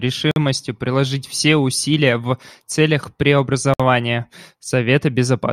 решимости приложить все усилия в целях преобразования Совета Безопасности.